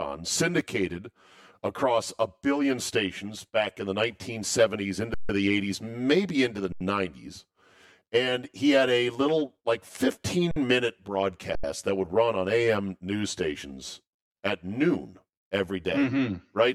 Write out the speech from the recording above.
syndicated across a billion stations back in the 1970s into the 80s, maybe into the 90s. And he had a little, like 15 minute broadcast that would run on AM news stations at noon every day, mm-hmm. right?